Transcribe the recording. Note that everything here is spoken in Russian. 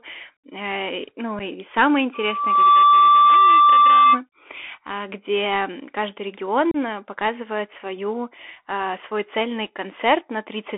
э, ну и самое интересное, как бы это региональные программы, а, где каждый регион э, показывает свою, свой цельный концерт на 30